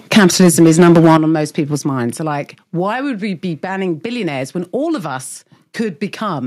Capitalism is number one on most people's minds. So, like, why would we be banning billionaires when all of us could become